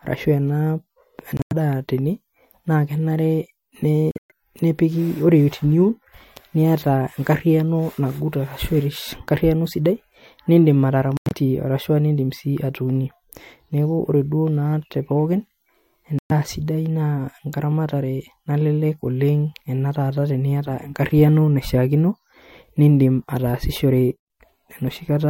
arashu ore ena daa tene naa kenare nee nepiki, ore teniun niyata enkariyiano nagut arashu airish,, enkariyiano sidai nindim ataramatie arashu nindim si atuunie, neeku ore duo naa te pookin endaa sidai naa enkaramatare nalelek oleng ena taata teniyata enkariano naishaakino nindim ataasishore enoshi kata